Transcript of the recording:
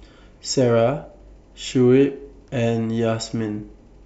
Sarah Shuib and Yasmin